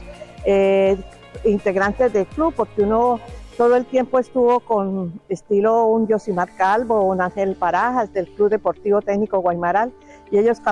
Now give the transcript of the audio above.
eh, integrantes del club, porque uno todo el tiempo estuvo con estilo un Josimar Calvo, un Ángel Parajas del Club Deportivo Técnico Guaymaral y ellos